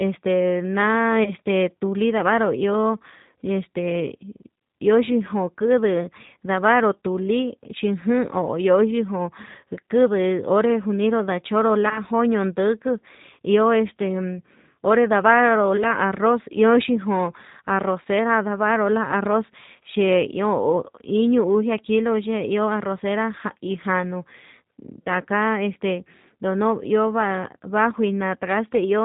este na'a este tudii lavaru iho este iho xhikuu njuduu, davaruu tuli ndavaru iho este iho xhijun kuduu ndavaruu tuli xhin jaun kudii uniru ndachoro la joño ndukuu, iho este onre ndavaru arroz iho xekun arrocera ndavaru la arroz xhe iho iño uxia kilo ye'e iho arrocera ja hijanuu ndakan este yono ihova vanjuina ndagate iho